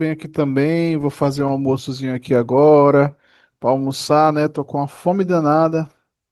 bem aqui também. Vou fazer um almoçozinho aqui agora pra almoçar, né? Tô com uma fome danada.